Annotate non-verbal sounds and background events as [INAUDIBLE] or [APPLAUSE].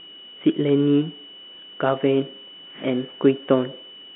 [NOISE] Citlali Gaven [NOISE] and Quinton